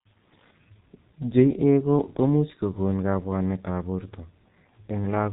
JA komuch kokon kabwanet ab borto eng